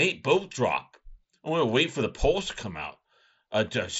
eight both drop. I'm gonna wait for the polls to come out. Uh, to